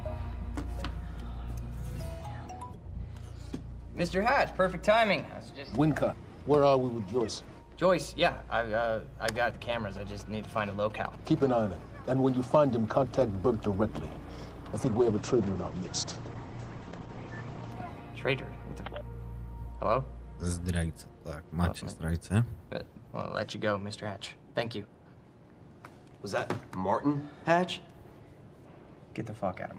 Mr. Hatch, perfect timing. I was just... Wincott, where are we with Joyce? Joyce, yeah, I, uh, I got the cameras. I just need to find a locale. Keep an eye on it. And when you find him, contact Burke directly. I think we have a traitor in our midst. Traitor? Hello? Zdrajca, tak, macie zdrajcę. I'll let you go, Mr. Hatch. Thank you. Was that Martin Hatch? Get the fuck out of